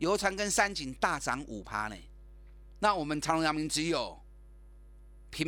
游船跟三井大涨五趴呢。那我们长隆阳明只有平